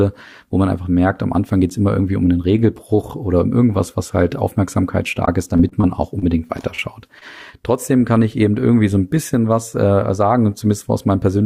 wo man einfach merkt, am Anfang geht es immer irgendwie um einen Regelbruch oder um irgendwas, was halt Aufmerksamkeit stark ist, damit man auch unbedingt weiterschaut. Trotzdem kann ich eben irgendwie so ein bisschen was äh, sagen, zumindest aus meinem persönlichen